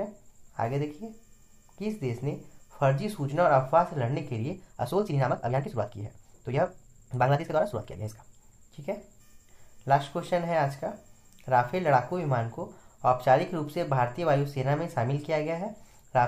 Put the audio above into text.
है आगे देखिए किस देश ने फर्जी सूचना और अफवाह से लड़ने के लिए असोल चीनी नामक अभियान की शुरुआत की है तो यह बांग्लादेश के द्वारा शुरुआत किया गया है इसका ठीक है लास्ट क्वेश्चन है आज का राफेल लड़ाकू विमान को औपचारिक रूप से भारतीय वायुसेना में शामिल किया गया है